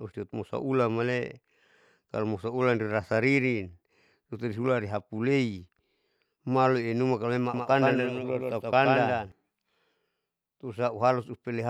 usumusa ulamale'e, kalo musa ulan rirasa ririn tutusiulan rihapu lei malu ianuma kalo memang aukandan maauhula tau kandan tusauhalu supelihra